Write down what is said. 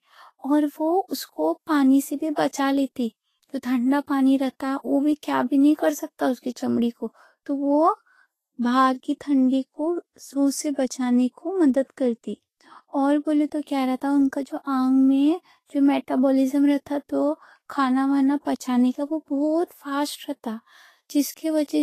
اور وہ اس کو پانی سے بھی بچا لیتی۔ تھنڈا پانی رہتا، وہ بھی کوئی بھی نئی کر سکتا اس کی چمڑی کو۔ تو وہ تھنڈ سے بچانے کوں مدد کرتی۔ اور بولے تو کیا رہتا، ان کا جو آنگ میں میٹابولزم رہتا، کھانا پچانے کا وہ بہت فاسٹ رہتا، جس کی وجہ